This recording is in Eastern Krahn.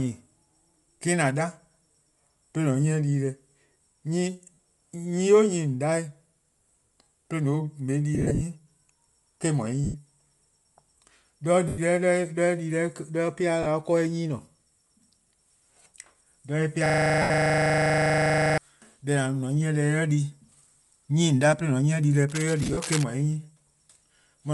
:nyne :me-: 'an 'da 'da :an 'nyi-eh dii-deh. 'nyne 'o 'nyne :on 'da-dih-eh 'de :on 'ye-eh di-deh 'nyi me-: 'dhu eh 'nynes-'. 'de eh pea' deh :an no-a 'de :an 'nyi-eh dii-deh 'de eh di-a, 'nyne :on 'da-dih-eh 'de :on 'yi-eh di-deh 'de eh di-a me-: 'dhu eh nyne-'. :mor